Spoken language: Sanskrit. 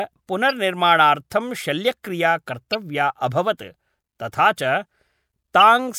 पुनर्निर्माणार्थं शल्यक्रिया कर्तव्या अभवत्, तथा च